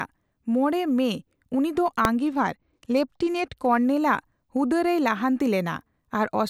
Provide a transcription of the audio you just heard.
ᱢᱚᱲᱮ ᱢᱮ ᱩᱱᱤᱫᱚ ᱟᱸᱜᱤᱵᱷᱟᱨ ᱞᱮᱯᱴᱤᱱᱮᱸᱴ ᱠᱚᱨᱱᱮᱞ ᱟᱜ ᱦᱩᱫᱟᱹ ᱨᱮᱭ ᱞᱟᱦᱟᱱᱛᱤ ᱞᱮᱱᱟ ᱟᱨ